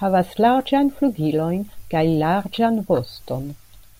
havas larĝajn flugilojn kaj larĝan voston.